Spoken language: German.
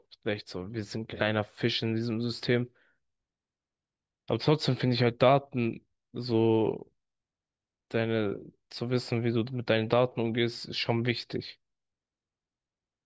recht, so, wir sind ein kleiner Fisch in diesem System. Aber trotzdem finde ich halt Daten, so deine, zu wissen, wie du mit deinen Daten umgehst, ist schon wichtig,